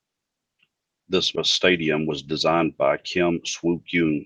This stadium was designed by Kim Swoo-geun.